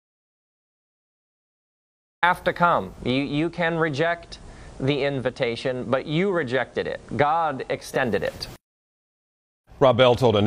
that have to come, you, you can reject the invitation, but you rejected it. God extended it. Rob Bell told a